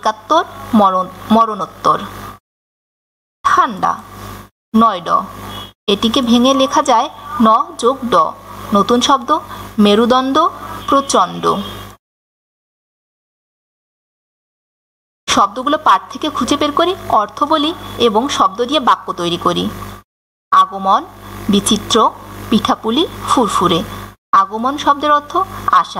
একাত্তর মরণ মরণোত্তর ঠান্ডা নয় ড এটিকে ভেঙে লেখা যায় ন যোগ ড নতুন শব্দ মেরুদণ্ড প্রচণ্ড শব্দগুলো পাঠ থেকে খুঁজে বের করি অর্থ বলি এবং শব্দ দিয়ে বাক্য তৈরি করি আগমন বিচিত্র পিঠাপুলি ফুরফুরে আগমন শব্দের অর্থ আসা